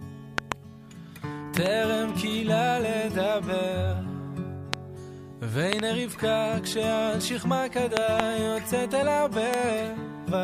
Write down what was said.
טרם קילה לדבר והנה רבקה כשעל שכמה כדה יוצאת אל הבאר